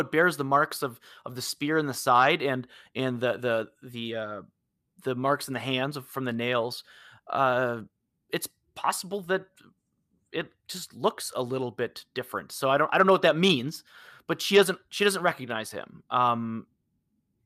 it bears the marks of of the spear in the side and and the the the uh, the marks in the hands from the nails, uh, it's possible that it just looks a little bit different. So I don't I don't know what that means, but she doesn't she doesn't recognize him. Um,